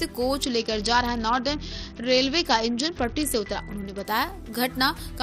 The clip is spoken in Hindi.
कोच लेकर जा रहा नॉर्दर्न रेलवे का इंजन पट्टी से उतरा उन्होंने बताया घटना